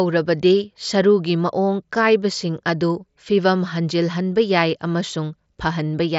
ꯂꯥꯏꯌꯦꯡꯍꯧꯔꯕꯗꯤ ꯁꯔꯨꯒꯤ ꯃꯑꯣꯡ ꯀꯥꯏꯕꯁꯤꯡ ꯑꯗꯨ ꯐꯤꯚꯝ ꯍꯟꯖꯤꯜꯍꯟꯕ ꯌꯥꯏ ꯑꯃꯁꯨꯡ ꯐꯍꯟꯕ